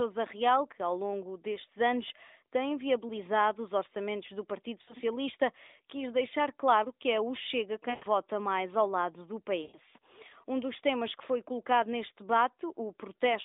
Sousa Real, que ao longo destes anos tem viabilizado os orçamentos do Partido Socialista, quis deixar claro que é o Chega quem vota mais ao lado do PS. Um dos temas que foi colocado neste debate, o protesto